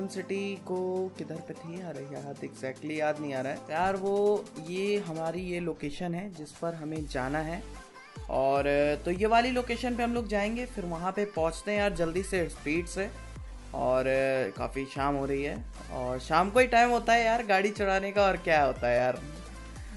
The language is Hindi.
सिटी को किधर पे थी यार याद एग्जैक्टली याद नहीं आ रहा है यार वो ये हमारी ये लोकेशन है जिस पर हमें जाना है और तो ये वाली लोकेशन पे हम लोग जाएंगे फिर वहाँ पे पहुँचते हैं यार जल्दी से स्पीड से और काफ़ी शाम हो रही है और शाम को ही टाइम होता है यार गाड़ी चढ़ाने का और क्या होता है यार